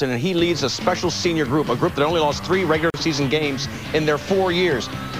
and he leads a special senior group, a group that only lost three regular season games in their four years.